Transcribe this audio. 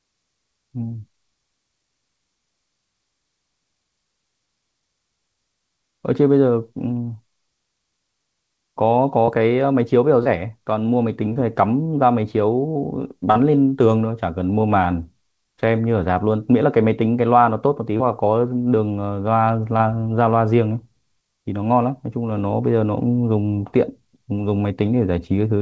ừ. Ở trên bây giờ ừ. có có cái ờ, máy chiếu bây giờ rẻ toàn mua máy tính rồi cắm ra máy chiếu bắn lên tường thôi chả cần mua màn xem như ở rạp luôn miễn là cái máy tính cái loa nó tốt một tí hoặc có đường ờ, loa loa ra loa riêng ấy, thì nó ngon lắm nói chung là nó bây giờ nó cũng dùng tiện dùng, dùng máy tính để giải trí cái thứ